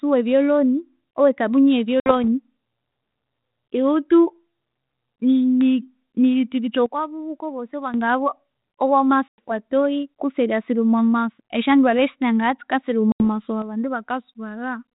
webyalhoni owesabuni webyolhoni, iwuthu ni- nirithibitha okobuhuka bosi obwangabya obwamasa okwathoyi, kutsi eryasira omwamaswe, esyandwalha singaha esikasira omwamaswe owabandu bakasubalha,